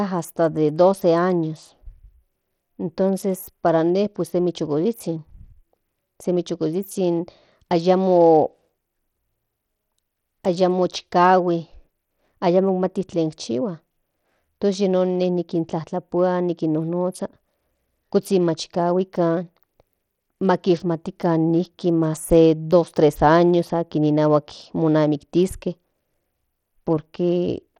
hasta de 12 años entonces para in ne semi chukozhizhin ayamo chikahuak ayamo mati tlen chihua tos yinon ne nikintlapuia nikinnonozha kuzhin machikahuikan makishmatikan mas 2 3 años akin monahuak monamiktiske por que